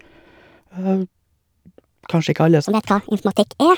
Kanskje ikke alle som vet hva informatikk er.